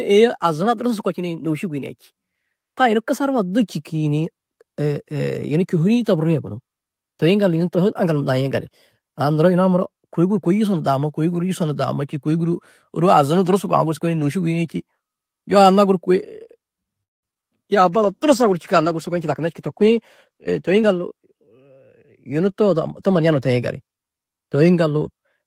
êĩe azuna durusu kočinĩ nôuši guyinîe čî. Taa yunu kusar numa du čîki ni yunu čôhuri-ĩ toburîe gunú. Toi yiŋgaldu yunu to hi aŋgal numa naîe gali. Aã nuro yunu-ã muro kôi guru kôi yusonnu daamó kôi guru yusonnu daamó čî, kôi guru ôro azunu durusu aũ guru su nôuši guyinîe čî. Yo anna guru kôe yaaba ada durusa guru čûkã anna guru su kôčindĩ čidakunnó čî. To kuĩ toi yiŋgaldu yunu to odu to mannu yanuũ taîe gali. Toi yiŋgaldu